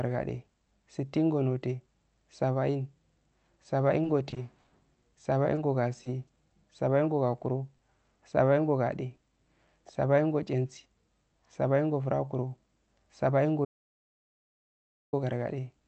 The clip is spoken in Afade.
garde, sittin go noteh, sabain, sabain go teh, sabain gogasi, sabain go gakuro, sabain go gade, sabain go tchengi, sabain go frakuro, sabain go go gargade,